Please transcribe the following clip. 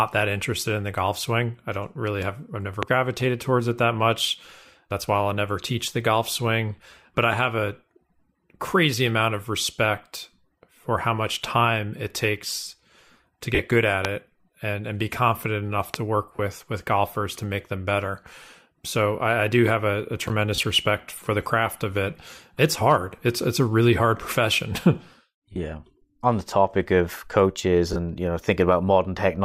not that interested in the golf swing. I don't really have, I've never gravitated towards it that much. That's why I'll never teach the golf swing. But I have a crazy amount of respect for how much time it takes to get good at it and and be confident enough to work with with golfers to make them better. So I, I do have a, a tremendous respect for the craft of it. It's hard. It's it's a really hard profession. yeah. On the topic of coaches and you know thinking about modern